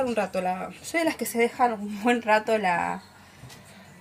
un rato la... Soy de las que se dejan un buen rato la,